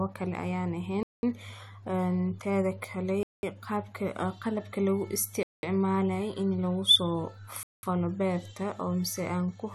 Lawakali ayaan ahayn taada kale qaabka qalabka lagu isticmaalay in lagu soo falo beerta oo mas an ku